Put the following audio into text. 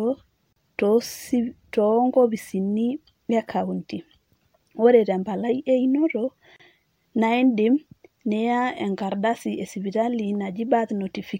tonkopisini e county ore tempalai einoto naa indim niya enkardasi esipitali naji birth notification